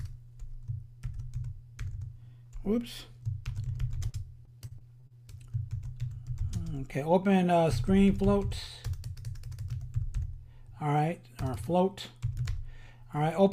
whoops. Okay, open uh, screen floats. All right, or float. All right, open